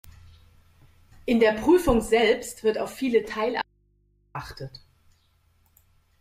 In der Prüfung selbst wird auf viele Teilaspekte geachtet.